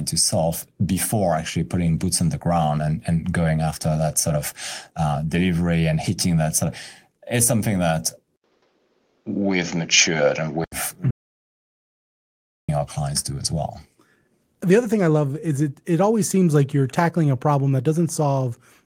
to solve before actually putting boots on the ground and, and going after that sort of uh, delivery and hitting that sort of is something that we've matured and we've mm-hmm. our clients do as well the other thing I love is it it always seems like you're tackling a problem that doesn't solve